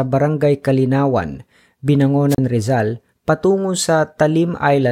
Barangay Kalinawan, Binangonan Rizal, patungo sa Talim Island